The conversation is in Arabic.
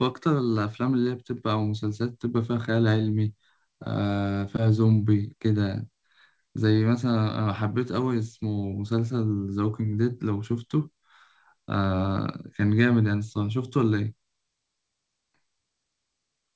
اكتر الافلام اللي هي بتبقى او مسلسلات بتبقى فيها خيال علمي آه فيها زومبي كده يعني. زي مثلا أنا حبيت أوي اسمه مسلسل ذا ووكينج ديد لو شفته آه كان جامد يعني الصراحة شفته ولا إيه؟